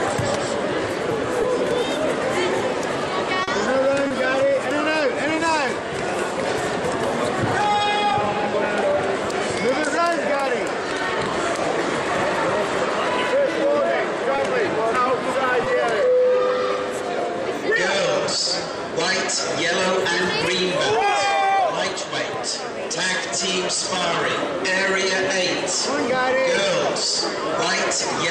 Tag team sparring. Area 8. Girls. White,